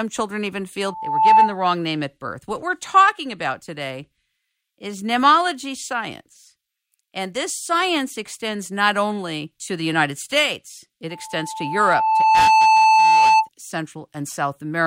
children even feel they were given the wrong name at birth. What we're talking about today is Neimology science. And this science extends not only to the United States, it extends to Europe, to Africa, to North, Central, and South